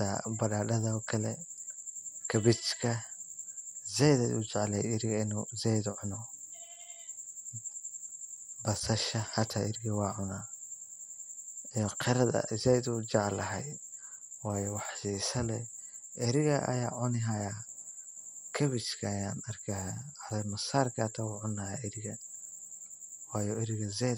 inuu cuno basasha iyo qaraha ariga ayaa cuni haaya kabachka waayo sait ayuu ujecel